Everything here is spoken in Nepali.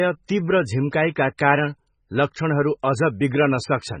तीव्र झिम्काइका कारण लक्षणहरू अझ बिग्रन सक्छन्।